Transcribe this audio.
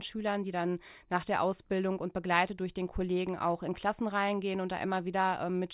Schülern, die dann nach der Ausbildung und begleitet durch den Kollegen auch in Klassen reingehen und da immer wieder ähm, mit,